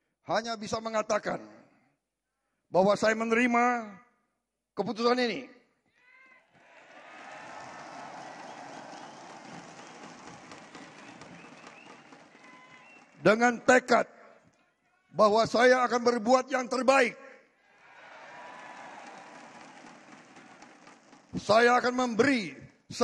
hanya bisa mengatakan bahwa saya menerima keputusan ini. Dengan tekad bahwa saya akan berbuat yang terbaik. Saya akan memberi